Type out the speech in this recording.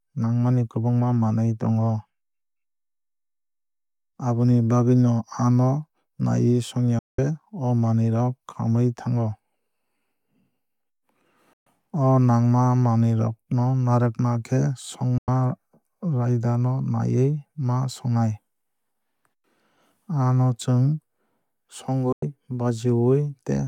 nangmani kwbangma manwui tongo. Aboni bagwui no aa no naiwui songya khe o manwui rok khamwui thango. O nangma manwui rok narwkna khe songma raida no naiwui ma songnai. Aa no chwng songwui bajiwui tei